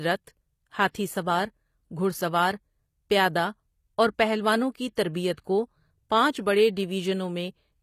رتھ، ہاتھی سوار، گھڑ سوار، پیادہ، اور پہلوانوں کی تربیت کو پانچ بڑے ڈویژنوں میں